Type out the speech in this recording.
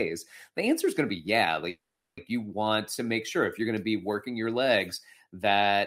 days? The answer is going to be yeah. Like you want to make sure if you're going to be working your legs that